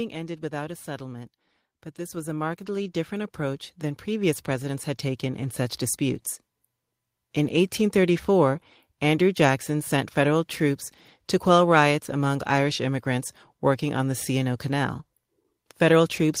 ended without a settlement, but this was a markedly different approach than previous presidents had taken in such disputes. In 1834, Andrew Jackson sent federal troops to quell riots among Irish immigrants working on the C&O Canal. Federal troops